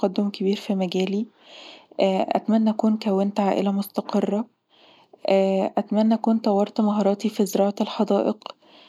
تقدم كبير في مجالي، أتمني أكون كونت عائله مستقره، اتمني اكون طورت مهاراتي في زراعة الحدائق،